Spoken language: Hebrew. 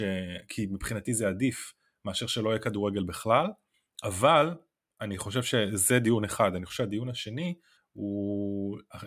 כי מבחינתי זה עדיף מאשר שלא יהיה כדורגל בכלל אבל אני חושב שזה דיון אחד אני חושב שהדיון השני הוא